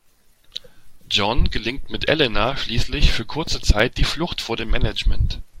John gelingt mit Elena schließlich für kurze Zeit die Flucht vor dem Management.